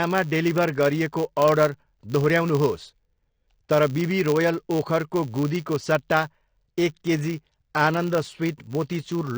deliver गरिएको order दोहोऱ्याउनुहोस् तर बिबी रोयल ओखरको गुदीको सट्टा एक केजी आनन्द स्विट मोतीचुर